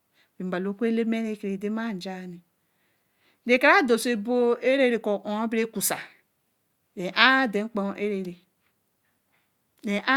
mbalo oka eleme rekara dorsi ɛbo eeri kɔ̄ uɛɛ abire kasa reaar ade kpoo eraa